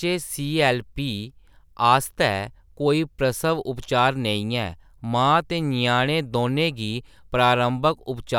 CLP . आस्तै कोई प्रसव उपचार नेईं ऐ, मां ते ञ्याणे दौनें गी प्रारंभक